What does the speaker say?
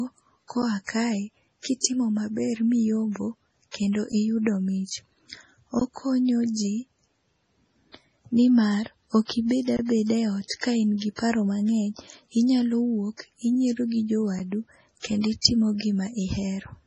koa kae kitimo maber miyombo kendo iyudo mich. Okonyo ji nimar ok ibed abeda e ot ka in gi paro mang'eny inyalo wuok inyiero gi jowadu kendo itimo gima ihero.